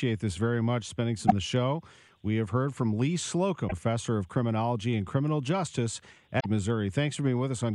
this very much, spending some the show. We have heard from Lee Slocum, professor of criminology and criminal justice at of Missouri. Thanks for being with us on